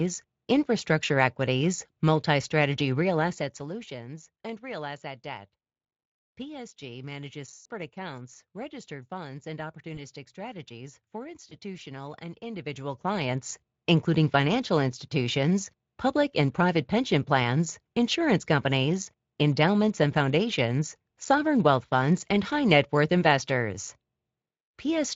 infrastructure equities, multi strategy real asset solutions, and real asset debt. PSG manages separate accounts, registered funds, and opportunistic strategies for institutional and individual clients, including financial institutions, public and private pension plans, insurance companies, endowments and foundations, sovereign wealth funds, and high net worth investors. PSG